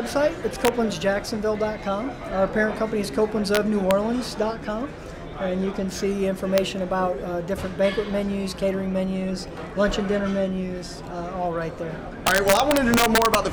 website. It's CopelandsJacksonville.com. Our parent company is CopelandsOfNewOrleans.com and you can see information about uh, different banquet menus, catering menus, lunch and dinner menus, uh, all right there. All right, well, I wanted to know more about the